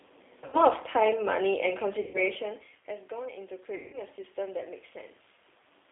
lot of time money and consideration has gone into creating a system that make sense